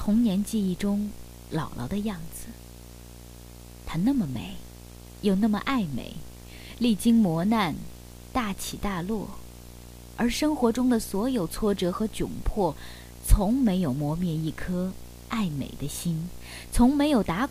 童年记忆中姥姥的样子。她那么美，又那么爱美。历经磨难，大起大落，而生活中的所有挫折和窘迫，从没有磨灭一颗爱美的心，从没有打